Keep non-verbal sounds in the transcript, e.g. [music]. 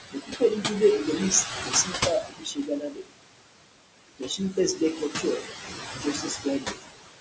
the people included in the list are Jacintha Abisheganaden [unintelligible] de Coutre and Joseph Grimberg